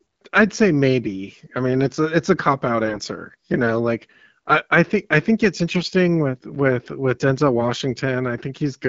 I'd say maybe. I mean, it's a it's a cop out answer. You know, like I, I think I think it's interesting with with with Denzel Washington. I think he's